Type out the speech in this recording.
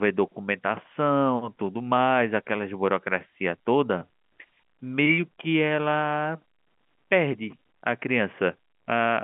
documentação, tudo mais, aquelas burocracia toda, meio que ela perde a criança, a,